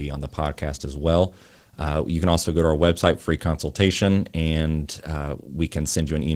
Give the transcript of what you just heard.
on the podcast as well. Uh, you can also go to our website, free consultation, and uh, we can send you an